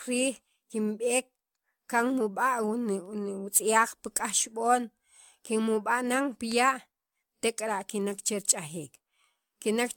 riij kinb'eek kan mub'a' niwutz'yaq pi k'aj xib'on kinmub'a' nan pi ya' tek'ara' kinak che rich'ajiik, kinak